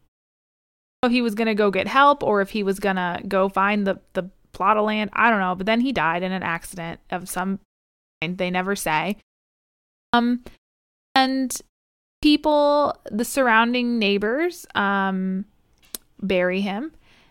know if he was going to go get help or if he was going to go find the the plot of land. I don't know. But then he died in an accident of some kind. They never say. Um, and people, the surrounding neighbors, um, bury him.